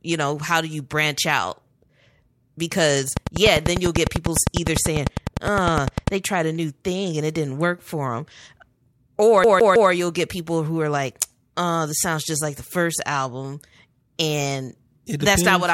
You know, how do you branch out? Because yeah, then you'll get people either saying, "Uh, they tried a new thing and it didn't work for them," or you'll get people who are like, "Uh, this sounds just like the first album," and that's not what I